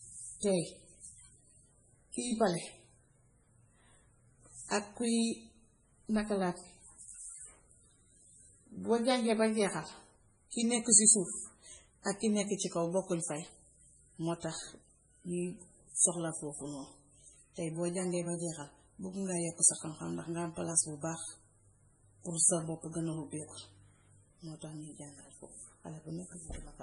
Tay, kuy bale ak kuy nakalaati. Boo jàngee ba jeexal, ki nekk si suuf ak ki nekk ci kaw bokkuñ fay moo tax ñuy soxla kooku noonu. Tay boo jàngee ba jeexal, bug ngaa yokku sa xam-xam ndax nga am palaas bu baax pous sa bopp gën a hubbeeku. Moo tax ñuy jàngale foofu, xale bu nekk bugg na